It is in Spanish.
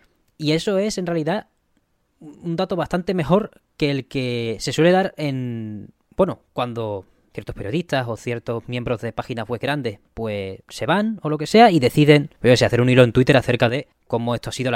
Y eso es en realidad un dato bastante mejor que el que se suele dar en, bueno, cuando ciertos periodistas o ciertos miembros de páginas web grandes, pues se van o lo que sea y deciden, hacer un hilo en Twitter acerca de cómo esto ha sido la